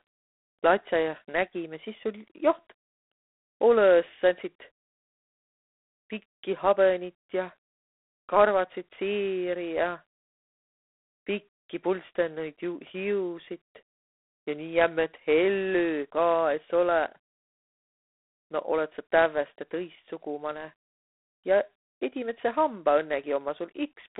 latsiaiah nägimiq sis sul joht olõ-õs sääntsit pikki habõnit ja karvatsit siiri ja pikki pulstõnuid hiusit, ja nii jämmet hellü ka es olõq. Noq olõt sa tävveste tõistsugumanõ. Ja edimädseq hambaq õnnõgi ommaq sul iks